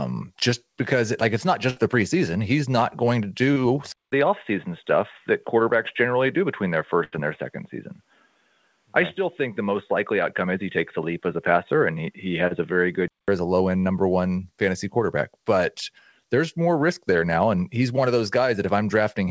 um, just because it, like it's not just the preseason. He's not going to do some of the offseason stuff that quarterbacks generally do between their first and their second season. Okay. I still think the most likely outcome is he takes a leap as a passer and he, he has a very good year as a low end number one fantasy quarterback. But there's more risk there now. And he's one of those guys that if I'm drafting